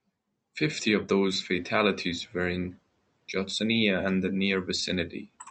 Fifty of those fatalities were in Judsonia and the near vicinity.